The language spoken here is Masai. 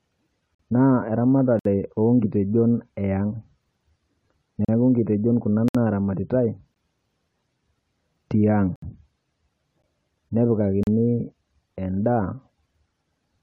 naa eramatare oonkitejon eang'. Neaku nkitejon kina naaramatitai tiang' nepikakini endaa